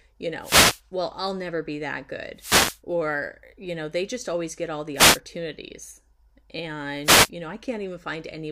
you know, well, I'll never be that good, or, you know, they just always get all the opportunities. And, you know, I can't even find